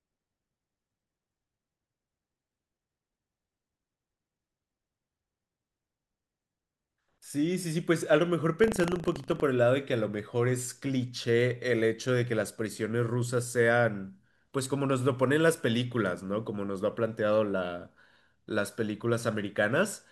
Sí, sí, sí, pues a lo mejor pensando un poquito por el lado de que a lo mejor es cliché el hecho de que las prisiones rusas sean, pues como nos lo ponen las películas, ¿no? Como nos lo ha planteado la, las películas americanas.